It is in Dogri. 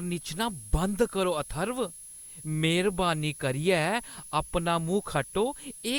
निच्छना बंद करो, अथर्व। मेह्‌रबानी करियै अपना मूंह् खट्टो।